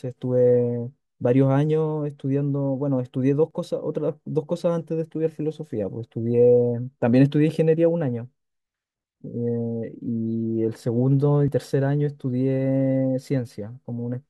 estuve varios años estudiando, bueno, estudié dos cosas, otras dos cosas antes de estudiar filosofía, pues estudié, también estudié ingeniería un año, eh, y el segundo y tercer año estudié ciencia, como una